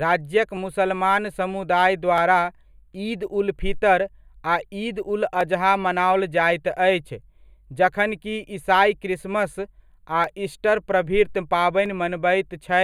राज्यक मुसलमान समुदाय द्वारा ईद उल फितर आ ईद उल अजहा मनाओल जाइत अछि, जखन कि ईसाइ क्रिसमस आ ईस्टर प्रभृत पाबनि मनबैत